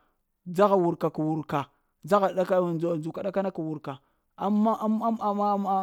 dzaha wurka k’ wurka dzaha ndzuƙa ka ɗakana k wurka, am-ama-ama